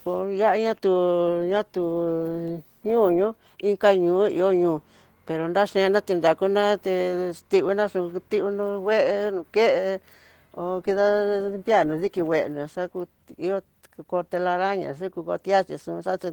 ñaña tuú ñoño inka ñoo ihó ñoo, pero naxhena tinraku nate tinguina xú tiuno ngue no ke, hókeda di'á no diki ngueno xaku ihó ko telaraña xakukutiaxi xon